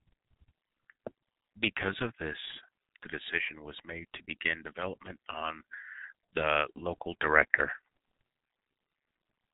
Because of this, the decision was made to begin development on the LocalDirector.